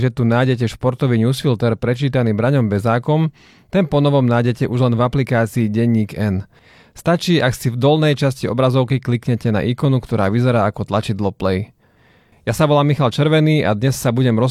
že tu nájdete športový newsfilter prečítaný Braňom Bezákom, ten ponovom nájdete už len v aplikácii Denník N. Stačí, ak si v dolnej časti obrazovky kliknete na ikonu, ktorá vyzerá ako tlačidlo play. Ja sa volám Michal Červený a dnes sa budem